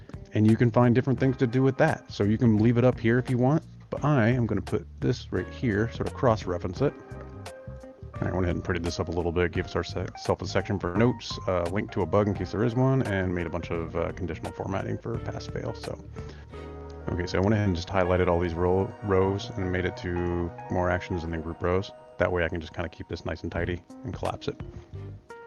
and you can find different things to do with that. So you can leave it up here if you want, but I am going to put this right here, sort of cross-reference it. I went ahead and printed this up a little bit, gave us ourselves a section for notes, uh, link to a bug in case there is one, and made a bunch of uh, conditional formatting for pass-fail. So, okay, so I went ahead and just highlighted all these rows and made it to more actions and then group rows. That way I can just kind of keep this nice and tidy and collapse it.